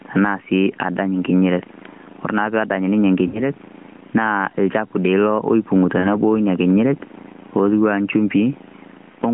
ashuu adany nkinyiret ore adany nkinyiret naa olchfu doi ilo oping'ito neeku ore ina kinyiret pookia nchumbii